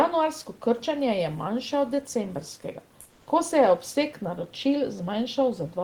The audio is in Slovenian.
Januarsko krčenje je manjše od decembrskega, ko se je obseg naročil zmanjšal za dva